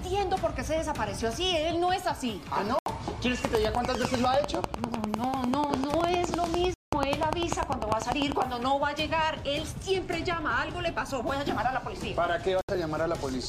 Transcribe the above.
entiendo por qué se desapareció así. Él no es así. ¿Ah, no? ¿Quieres que te diga cuántas veces lo ha hecho? No, no, no, no es lo mismo. Él avisa cuando va a salir, cuando no va a llegar. Él siempre llama. Algo le pasó. Voy a llamar a la policía. ¿Para qué vas a llamar a la policía,